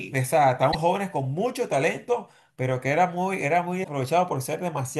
o sea, están jóvenes con mucho talento, pero que era muy, era muy desaprovechado por ser demasiado